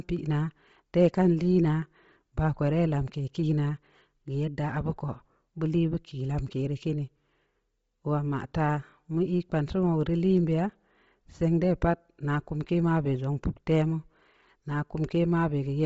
pii naa, dai kan lii naa, baa ko dai lamke kii naa. geu yedda abu ko, bu lii bu kii lamke ri kiini, oowaa maa taa, mu ii kpansi wogu rii liin beya, seng dey pat, kumke mabe zong puktemu, na kumke mabe keu